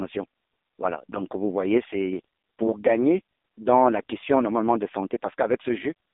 Voilà, donc vous voyez, c'est pour gagner dans la question normalement de santé, parce qu'avec ce jus,